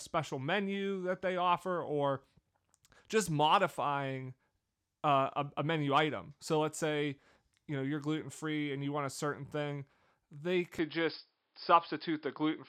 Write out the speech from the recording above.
special menu that they offer, or just modifying uh, a, a menu item. So let's say you know you're gluten free and you want a certain thing, they could just substitute the gluten